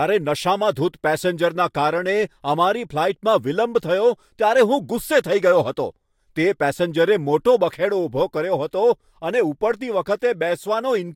જ્યારે નશામાં ધૂત પેસેન્જરના કારણે અમારી ફ્લાઈટમાં વિલંબ થયો ત્યારે હું ગુસ્સે થઈ ગયો હતો. તે પેસેન્જરે મોટો બખેડો ઊભો કર્યો હતો અને ઉપડતી વખતે બેસવાનો